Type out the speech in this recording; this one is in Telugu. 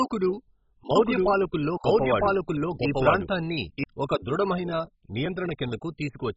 అశోకుడు, మౌర్య పాలకుల్లో గొప్పవాడు, ఈ ప్రాంతాన్ని ఒక దృఢమైన నియంత్రణ కిందకు తీసుకొచ్చాడు.